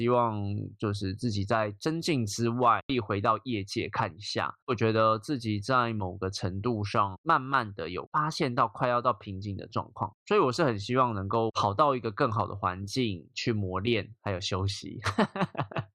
望就是自己在增进之外，以回到业界看一下。我觉得自己在某个程度上，慢慢的有发现到快要到瓶颈的状况。所以我是很希望能够跑到一个更好的环境去磨练，还有休息。